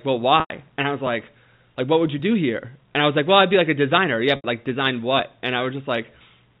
well, why? And I was like, like, what would you do here? And I was like, well, I'd be like a designer. Yeah, like design what? And I was just like,